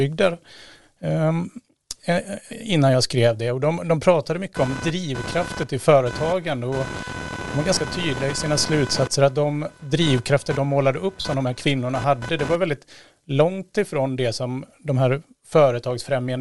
ehm, eh, innan jag skrev det. Och de, de pratade mycket om drivkrafter till företagande och de var ganska tydliga i sina slutsatser att de drivkrafter de målade upp som de här kvinnorna hade, det var väldigt långt ifrån det som de här företagsfrämjande